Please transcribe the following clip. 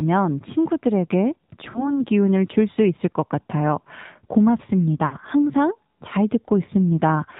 친구들에게 좋은 기운을 줄 수 있을 것 같아요. 고맙습니다. 항상 잘 듣고 있습니다.